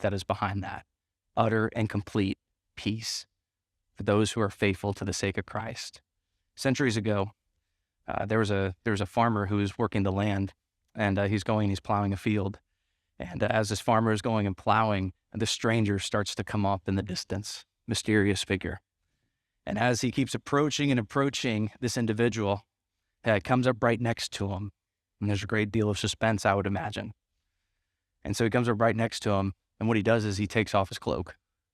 that is behind that utter and complete peace for those who are faithful to the sake of Christ. Centuries ago, uh, there was a there was a farmer who was working the land, and uh, he's going he's plowing a field, and uh, as this farmer is going and plowing, the stranger starts to come up in the distance, mysterious figure, and as he keeps approaching and approaching this individual, it comes up right next to him. And there's a great deal of suspense, I would imagine. And so he comes up right next to him. And what he does is he takes off his cloak,